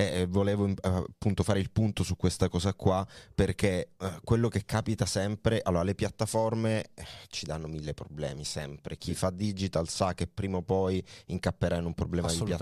e volevo eh, appunto fare il punto su questa cosa qua perché eh, quello che capita sempre allora le piattaforme ci danno mille problemi sempre chi fa digital sa che prima o poi incapperà in un problema di